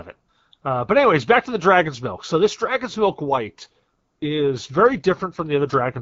of it. Uh, but anyways, back to the dragon's milk. So this dragon's milk white is very different from the other dragon's